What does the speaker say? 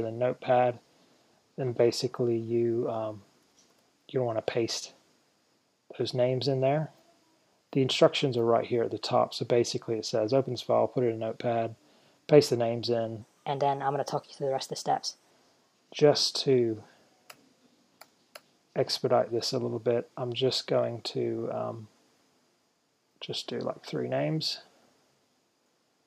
in notepad then basically you um, you want to paste those names in there. The instructions are right here at the top. So basically it says open this file, put it in notepad, paste the names in, and then I'm going to talk you through the rest of the steps just to expedite this a little bit I'm just going to um, just do like three names